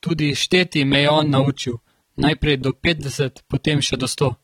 Tudi šteti me je on naučil, najprej do petdeset, potem še do sto.